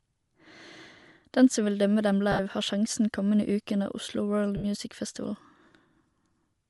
Den som vil dømme dem live, har sjansen kommende uke under Oslo World Music Festival.